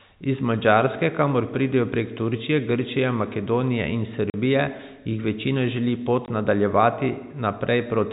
Iz Madžarske, kamor pridejo prek Turčije, Grčije, Makedonije in Srbije, jih večina želi pot nadaljevati naprej proti